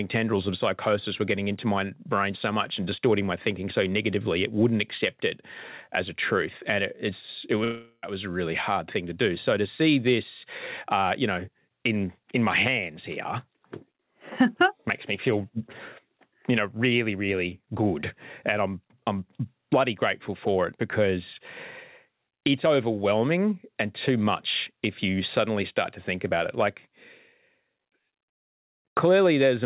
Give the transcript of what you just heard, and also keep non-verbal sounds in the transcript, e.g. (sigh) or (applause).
tendrils of psychosis were getting into my brain so much and distorting my thinking so negatively, it wouldn't accept it as a truth. And it, it's it was that was a really hard thing to do. So to see this, uh, you know, in in my hands here, (laughs) makes me feel, you know, really really good. And I'm I'm bloody grateful for it because it's overwhelming and too much if you suddenly start to think about it. Like, clearly, there's a